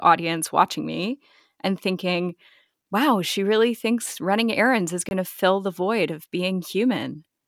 audience watching me and thinking, wow, she really thinks running errands is going to fill the void of being human.